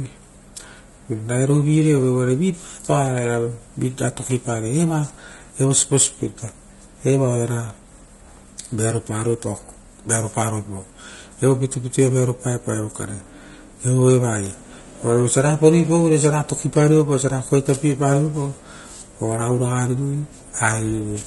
rairou vi reovevere uvare vi uvare vitatokitoaroa eva vita tokipare, eva evo siposi po ita. Eva oia vearoparoepa, vearoparoepa, evo pitupitu ia ita vearopaepao ita evo kare, evo eraia. Uva vosia rapa ruipaurere osia rera tokipari vopa osia ra koetapie pariropao uva ra uragarivoi ra aiori voi.